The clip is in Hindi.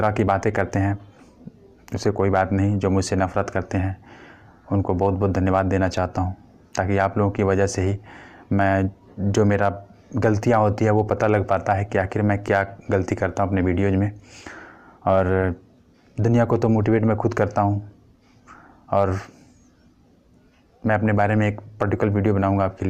तरह की बातें करते हैं उसे कोई बात नहीं जो मुझसे नफ़रत करते हैं उनको बहुत बहुत धन्यवाद देना चाहता हूँ ताकि आप लोगों की वजह से ही मैं जो मेरा गलतियाँ होती है वो पता लग पाता है कि आखिर मैं क्या गलती करता हूँ अपने वीडियोज़ में और दुनिया को तो मोटिवेट मैं खुद करता हूँ और मैं अपने बारे में एक पर्टिकुलर वीडियो बनाऊंगा आपके